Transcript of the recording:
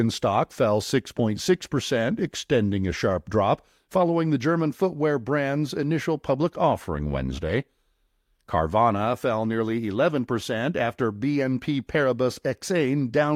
Birkenstock fell 6.6%, extending a sharp drop following the German footwear brand's initial public offering Wednesday. Carvana fell nearly 11% after BNP Paribas Exane